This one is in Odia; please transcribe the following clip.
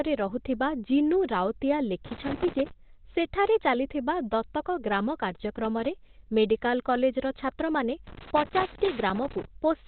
ରହୁଥିବା 'ଜିନୁ ରାଓତିଆ' ଲେଖିଛନ୍ତି ଯେ, ସେଠାରେ ଚାଲିଥିବା 'ଦତକ' ଗ୍ରାମ କାର୍ଯ୍ୟକ୍ରମରେ ମେଡ଼ିକାଲ କଲେଜର ଛାତ୍ରମାନେ ପଚାଶଟି ଗ୍ରାମକୁ